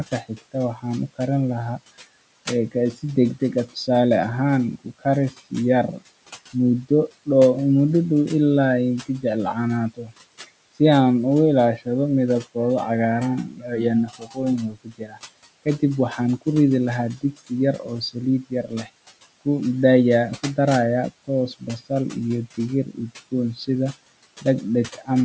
Marka xigta, waxaan u karin karaa si degdeg ah tusaale ahaan ku karis yar muddo dhow ah ilaa ay ka jilcaan, si ay u ilaashato midabkooda cagaaran iyo nafaqooyinka ku jira. Kadib waxaan ku ridi karaa digsi yar oo saliid yar leh, ku darayaa toos, basal, iyo dhir udgoon sida dhagdhag